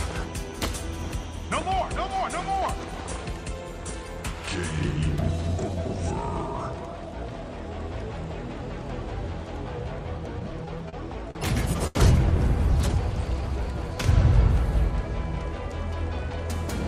more, no more! Game